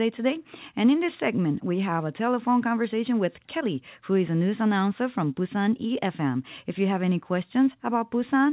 today, and in this segment, we have a telephone conversation with Kelly, who is a news announcer from Busan EFM. If you have any questions about Busan,